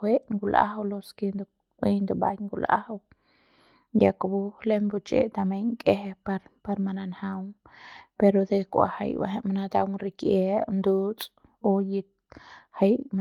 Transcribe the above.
ngul'ajau los ke nduteiñ ndumbaik ngul'ajau ya kupu lembu chi'i tameiñ kje pa par mananjaung peo jai kua ba'ejei manataung rik'ie ndu'uts o yit jai